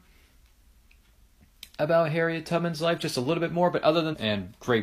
about Harriet Tubman's life just a little bit more, but other than and great